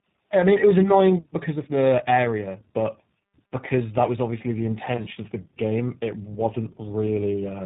I mean, it was annoying because of the area, but because that was obviously the intention of the game, it wasn't really